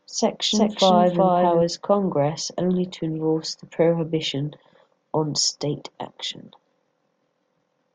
Section five empowers Congress only to enforce the prohibition on state action.